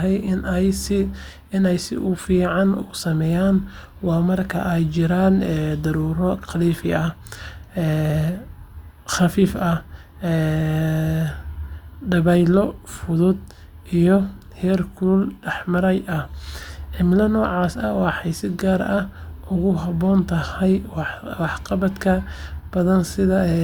in ay sida ugu fiican u sameeyaan waa marka ay jiraan daruuro khafiif ah, dabaylo fudud, iyo heerkul dhexdhexaad ah. Cimilo noocaas ah waxay si gaar ah ugu habboon tahay waxqabadyo badan sida